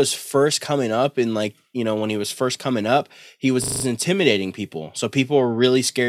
was first coming up, and like you know when he was first coming up, he was intimidating people. So people were really scared